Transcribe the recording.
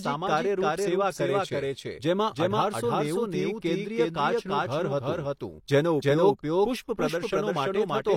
સામાજિક કાર્યરૂપ સેવા કરે છે, જેમાં અઢારસો નેવુંથી કેન્દ્રીય કાચનું ઘર હતું જેનો ઉપયોગ પુષ્પ પ્રદર્શનો માટે થતો